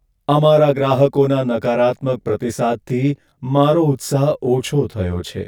અમારા ગ્રાહકોના નકારાત્મક પ્રતિસાદથી મારો ઉત્સાહ ઓછો થયો છે.